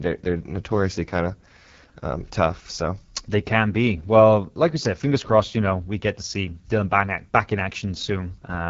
they're they're notoriously kind of um, tough. So. They can be. Well, like we said, fingers crossed, you know, we get to see Dylan Bannack back in action soon. Uh,